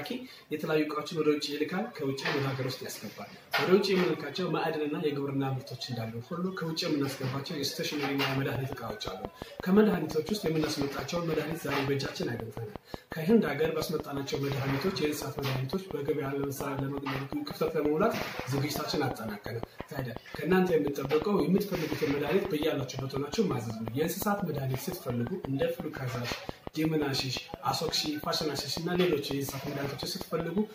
ላኪ የተለያዩ እቃዎችን ወደ ውጭ ይልካል፣ ከውጭ ወደ ሀገር ውስጥ ያስገባል። ወደ ውጭ የምንልካቸው ማዕድንና የግብርና ምርቶች እንዳሉ ሁሉ ከውጭ የምናስገባቸው የስቴሽነሪና የመድኃኒት እቃዎች አሉ። ከመድኃኒቶች ውስጥ የምናስመጣቸውን መድኃኒት ዛሬ በእጃችን አግኝተናል። ከህንድ ሀገር ባስመጣናቸው መድኃኒቶች፣ የእንስሳት መድኃኒቶች በገበያ ክፍተት ለመሙላት ዝግጅታችን አጠናቀናል። ታዲያ ከእናንተ የምጠበቀው የምትፈልጉትን መድኃኒት በያላችሁበት ሆናችሁ ማዘዝ ነው። የእንስሳት መድኃኒት ስትፈልጉ እንደ ፍሉካዛት፣ ዴመናሽሽ፣ አሶክሺ፣ ፋሽናሽሽ እና ሌሎች የእንስሳት መድኃኒቶች ስትፈልጉ